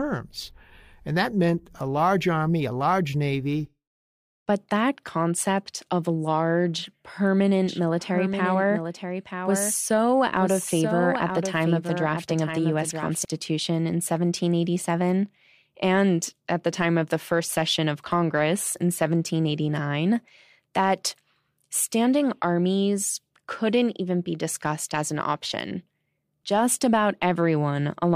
terms. And that meant a large army, a large navy. But that concept of large, permanent military power was so out of favor at the time of the drafting of the US Constitution in 1787 and at the time of the first session of Congress in 1789 that standing armies couldn't even be discussed as an option just about everyone